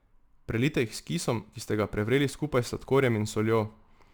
Prelijte jih s kisom, ki ste ga prevreli skupaj s sladkorjem in soljo.